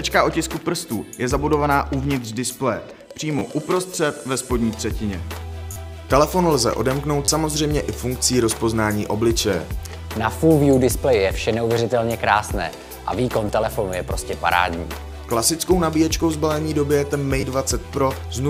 Čtečka otisku prstů je zabudovaná uvnitř displeje, přímo uprostřed ve spodní třetině. Telefon lze odemknout samozřejmě i funkcí rozpoznání obličeje. Na Full View displeji je vše neuvěřitelně krásné a výkon telefonu je prostě parádní. Klasickou nabíječkou zbalení balení doby je ten Mate 20 Pro z